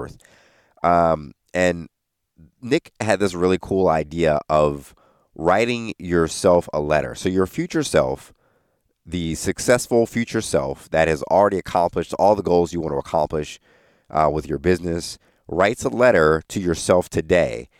Um, and Nick had this really cool idea of writing yourself a letter. So your future self, the successful future self that has already accomplished all the goals you want to accomplish uh, with your business, writes a letter to yourself today.